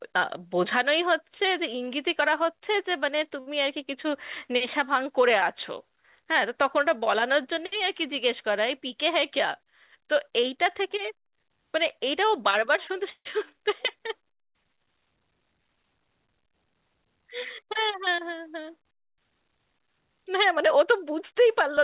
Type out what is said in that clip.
আহ, বোঝানোই হচ্ছে যে ইঙ্গিতই করা হচ্ছে যে মানে তুমি আর কি কিছু নেশা ভাঙ করে আছো হ্যাঁ তো তখন ওটা বলানোর জন্যই আর কি জিজ্ঞেস করা এই পিকে হ্যাঁ ক্যা তো এইটা থেকে মানে এইটাও বারবার শুনতে শুনতে হ্যাঁ হ্যাঁ হ্যাঁ হ্যাঁ হ্যাঁ, মানে ও তো বুঝতেই পারলো